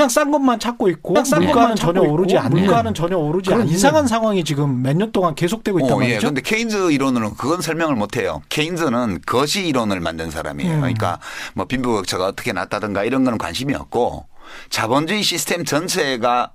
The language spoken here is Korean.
싼 것만 찾고 있고 물가는 네. 전혀 오르지 않는 그런 이상한 상황이 지금 몇 년 동안 계속되고 있단 어, 예. 말이죠. 그런데 케인즈 이론으로는 그건 설명을 못해요. 케인즈는 거시 이론을 만든 사람이에요. 음. 그러니까 뭐 빈부격차가 어떻게 났다든가 이런 거는 관심이 없고 자본주의 시스템 전체가